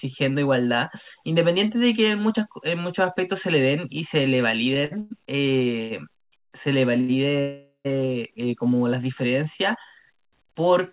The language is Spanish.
exigiendo igualdad, independiente de que en, muchas, co- en muchos aspectos se le den y se le validen, eh, se le valide eh, como las diferencias porque